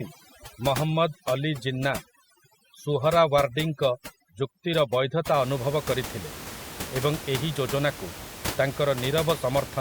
ମହମ୍ମଦ ଅଲି ଜିନ୍ନା ସୁହରାୱାର୍ଡ଼ୀଙ୍କ ଯୁକ୍ତିର ବୈଧତା ଅନୁଭବ କରିଥିଲେ ଏବଂ ଏହି ଯୋଜନାକୁ ତାଙ୍କର ନିରବ ସମର୍ଥନ